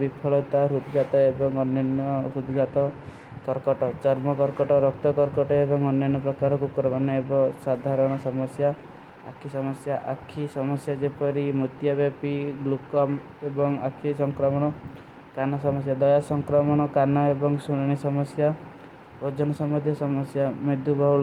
ଵିପ୍ଫଲତା, ରୁଦ୍ଗାତା ଏବଂ ଅନନେନ ରୁଦ୍ଗାତା କରକଟା। ଚର୍ମ କରକଟା, ରଖ୍ଟ କରକଟା ଏବଂ ଅନନେନ ପ୍ରକାର କୁକରଵନ ଏବଂ ସଦ୍ଧାରଣ ସମସ୍ଯା, ଅଖୀ ସମସ୍ଯା। ଅଖୀ ସମସ୍ଯା ଜେପରୀ, ମୁତ୍ଯଵେପୀ, ଲୁକମ ଏବଂ ଅଖୀ ସଂକ୍ର